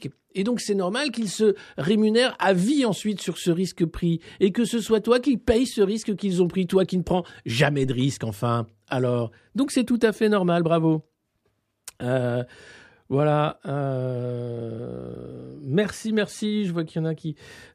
Et donc c'est normal qu'ils se rémunèrent à vie ensuite sur ce risque pris, et que ce soit toi qui paye ce risque qu'ils ont pris, toi qui ne prends jamais de risque, enfin. Alors, donc c'est tout à fait normal, bravo. Euh, voilà. Merci, merci. Je vois qu'il y en a qui